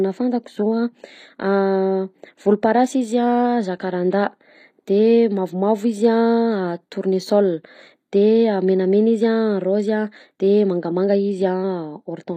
fantatro zao a, a volomparasy izy a zankarada, de mavomavo izy a tournesol, de a menamena izy a raozy de mangamanga izy a